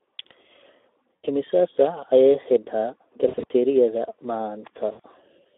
Immisa saac ayay xidhaa kafateeriyada maanta?